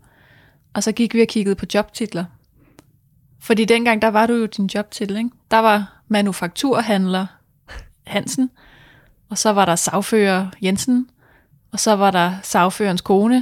og så gik vi og kiggede på jobtitler. Fordi dengang, der var du jo din jobtitel, ikke? Der var manufakturhandler Hansen, og så var der sagfører Jensen, og så var der sagførens kone